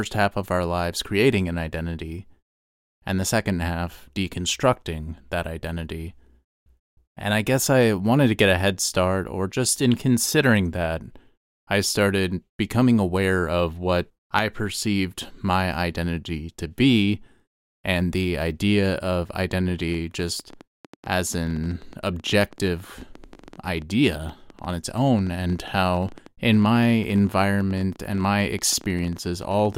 half of our lives creating an identity and the second half deconstructing that identity. And I guess I wanted to get a head start, or just in considering that, I started becoming aware of what I perceived my identity to be and the idea of identity just as an objective idea on its own and how in my environment and my experiences all the